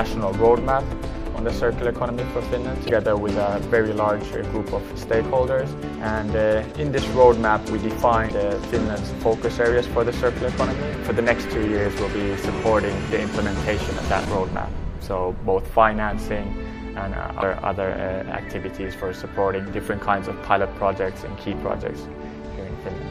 national roadmap on the circular economy for Finland together with a very large uh, group of stakeholders. And uh, in this roadmap we defined uh, Finland's focus areas for the circular economy. For the next two years we'll be supporting the implementation of that roadmap. So both financing, and uh, other, other uh, activities for supporting different kinds of pilot projects and key projects here in Finland.